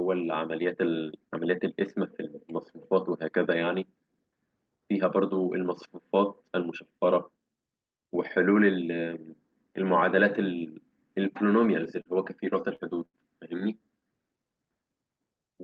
هو العمليات ال- عمليات القسم في المصفوفات وهكذا يعني فيها برضو المصفوفات المشفرة وحلول ال- المعادلات ال- البولينوميالز اللي هو كثيرات الحدود فاهمني